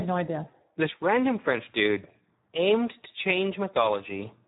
no idea. This random French dude aimed to change mythology.